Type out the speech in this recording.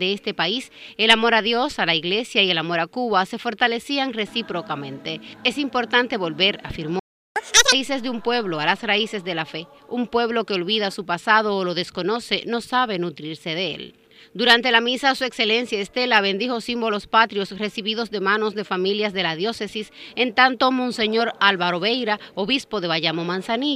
de este país, el amor a Dios, a la Iglesia y el amor a Cuba se fortalecían recíprocamente. Es importante volver, afirmó, a las raíces de un pueblo, a las raíces de la fe. Un pueblo que olvida su pasado o lo desconoce no sabe nutrirse de él. Durante la misa, Su Excelencia Estela bendijo símbolos patrios recibidos de manos de familias de la diócesis, en tanto Monseñor Álvaro Beira, obispo de Bayamo Manzanillo,